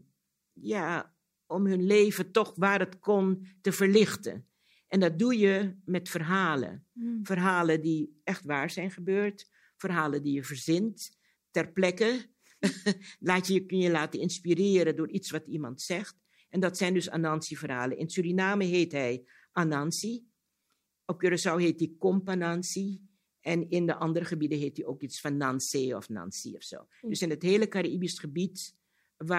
ja, om hun leven toch waar het kon te verlichten. En dat doe je met verhalen. Hmm. Verhalen die echt waar zijn gebeurd, verhalen die je verzint ter plekke. Laat je, kun je laten inspireren door iets wat iemand zegt. En dat zijn dus Anansi-verhalen. In Suriname heet hij Anansi. Op Curaçao heet hij Companansi. En in de andere gebieden heet hij ook iets van Nancy of Nancy of zo. Hmm. Dus in het hele Caribisch gebied,